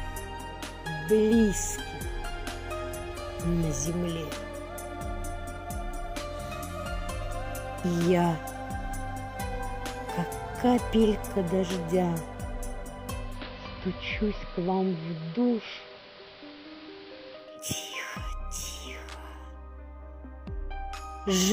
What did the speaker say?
близких на земле. И я, как капелька дождя, стучусь к вам в душу. Тихо, тихо.